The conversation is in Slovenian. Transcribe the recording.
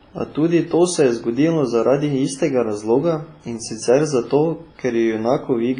A tudi to se je zgodilo zaradi istega razloga, in sicer zato, ker je junaku v